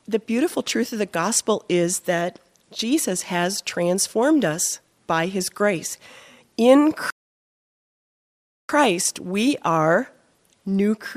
the beautiful truth of the gospel is that Jesus has transformed us by his grace. In Christ, we are new